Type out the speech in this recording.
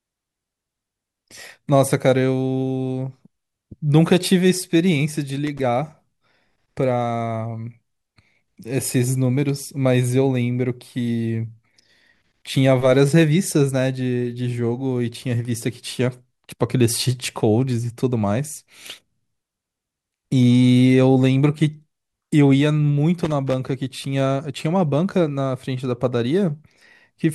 Nossa, cara, eu nunca tive a experiência de ligar pra esses números, mas eu lembro que tinha várias revistas, né, de, de jogo, e tinha revista que tinha, tipo, aqueles cheat codes e tudo mais. E eu lembro que eu ia muito na banca que tinha. Tinha uma banca na frente da padaria que